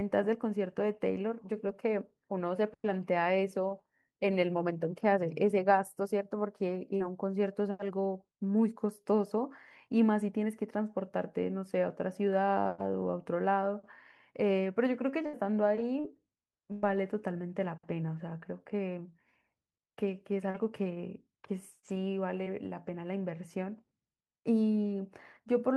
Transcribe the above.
del concierto de Taylor, yo creo que uno se plantea eso en el momento en que hace ese gasto, ¿cierto? Porque ir a un concierto es algo muy costoso y más si tienes que transportarte, no sé, a otra ciudad o a otro lado. Eh, pero yo creo que ya estando ahí vale totalmente la pena, o sea, creo que, que, que es algo que, que sí vale la pena la inversión. Y yo por